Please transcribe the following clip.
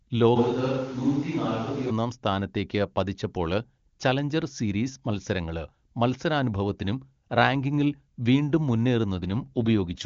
ലോകത്ത് നൂറ്റി നാല്പത്തൊന്നാം സ്ഥാനത്തേക്ക് പതിച്ചപ്പോള് ചലഞ്ചർ സീരീസ് മത്സരങ്ങള് മത്സരാനുഭവത്തിനും റാങ്കിംഗിൽ വീണ്ടും മുന്നേറുന്നതിനും ഉപയോഗിച്ചു.